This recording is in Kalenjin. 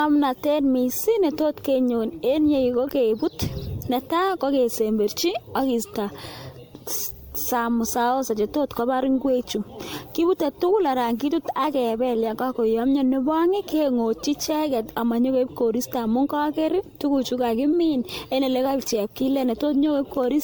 Ng'omnotet missing netot kenyor en yu kokebut, netai kokesemberchi akisto saos chetotkobar ngwek chu. Kibute tugul anan kitut akebel yon ko koyomyo, nebo oeng' keng'otyi icheket amonyokoi koristo amun koker tuguchu kokakimin en ele koik chepkilet ele tot koib koristo